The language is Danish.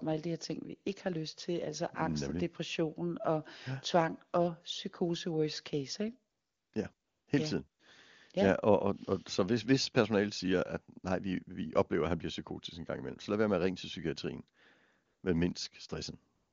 alle de her ting, vi ikke har lyst til, altså angst og depression og ja. tvang og psykose worst case. Ikke? Ja, hele ja. tiden. Ja. ja og, og, og, så hvis, hvis personalet siger, at nej, vi, vi oplever, at han bliver psykotisk en gang imellem, så lad være med at ringe til psykiatrien, men mindsk stressen.